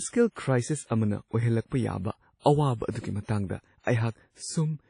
fiscal crisis ꯑꯃꯅ ꯑꯣꯏꯍꯜꯂꯛꯄ ꯌꯥꯕ ꯑꯋꯥꯕ ꯑꯗꯨꯒꯤ ꯃꯇꯥꯡꯗ ꯑꯩꯍꯥꯛ ꯁꯨꯝ